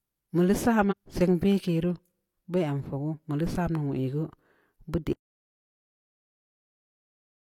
meulii sa'amaa, seng veke ruu, bu em fogu, meulii sam nwui geu, beu deya